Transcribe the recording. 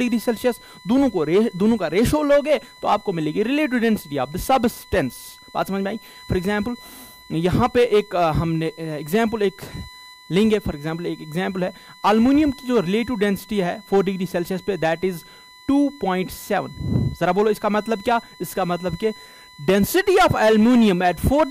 degree Celsius दोनों को रे, दोनों का रेशो लोगे तो आपको मिलेगी relative density of the substance बात समझ में आई फॉर एग्जाम्पल यहाँ पे एक आ, हमने एग्जाम्पल एक लेंगे फॉर एग्जाम्पल एक एग्जाम्पल है अल्मोनियम की जो रिलेटिव डेंसिटी है फोर डिग्री सेल्सियस पे that is two point seven जरा बोलो इसका मतलब क्या इसका मतलब कि डेंसिटी ऑफ एल्यूमिनियम एट 4